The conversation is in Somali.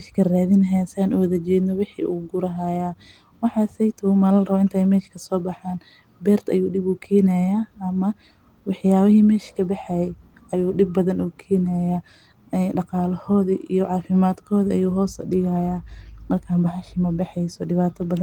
mesha karadinihaya saan uwada jeedhno wixii ayuu guri hay. Waxaseeytow malarawo intaay mesha kasoo baxaan, beerta ayuu dib u keenaya ama wax yaabihi meesh kabaxayee ayuu dib badhan u keenaya ee daqalahoodhi iyo caafimadkodhi ayuu hoos udigayamarka bahasha mabexeeso, diwato badhan